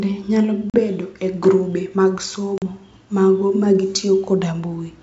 nyalo bedo e grube mag somo mago magitiyo koda mbui.